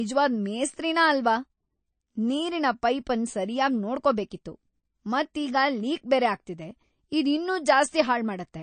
ನಿಜ್ವಾದ್ ಮೇಸ್ತ್ರಿನ ಅಲ್ವಾ? ನೀರಿನ ಪೈಪ್ ಅನ್ ಸರ್ಯಾಗ್ ನೋಡ್ಕೋಬೇಕಿತ್ತು. ಮತ್ ಈಗ ಲೀಕ್ ಬೇರೆ ಆಗ್ತಿದೆ, ಇದು ಇನ್ನೂ ಜಾಸ್ತಿ ಹಾಳ್ ಮಾಡುತ್ತೆ.!